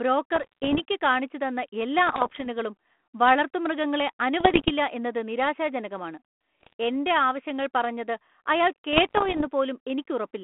Broker എനിക്ക് കാണിച്ചുതന്ന എല്ലാ ഓപ്ഷനുകളും വളർത്തുമൃഗങ്ങളെ അനുവദിക്കില്ല എന്നത് നിരാശാജനകമാണ്. എന്‍റെ ആവശ്യങ്ങൾ പറഞ്ഞത് അയാൾ കേട്ടോ എന്ന് പോലും എനിക്ക് ഉറപ്പില്ല.